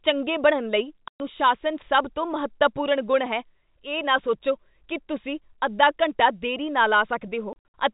ਚੰਗੇ ਬਣਨ ਲਈ ਅਨੁਸ਼ਾਸਨ ਸਭ ਤੋਂ ਮਹੱਤਵਪੂਰਨ ਗੁਣ ਹੈ। ਇਹ ਨਾ ਸੋਚੋ ਕੀ ਤੁਸੀਂ ਅੱਧਾ ਘੰਟਾ ਦੇਰੀ ਨਾਲ ਆ ਸਕਦੇ ਹੋ